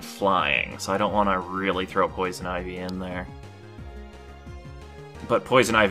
flying, so I don't want to really throw Poison Ivy in there. But Poison Ivy